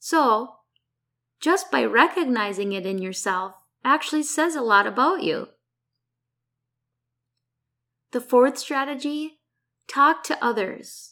So, just by recognizing it in yourself actually says a lot about you. The fourth strategy talk to others.